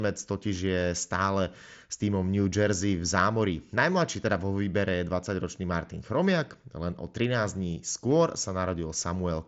Nemec totiž je stále s týmom New Jersey v zámorí. Najmladší teda vo výbere je 20-ročný Martin Chromiak, len o 13 dní skôr sa narodil Samuel